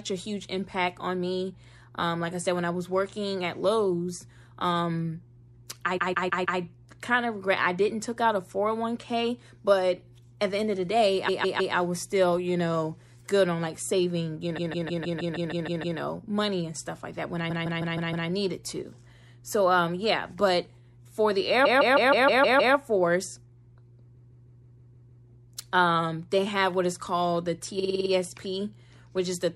a huge impact on me. Um, like I said, when I was working at Lowe's, um, I kind of regret I didn't took out a 401k, but at the end of the day, I was still, you know, good on like saving, you know, money and stuff like that when I needed to. So um yeah, but for the Air Force, um, they have what is called the TSP, which is the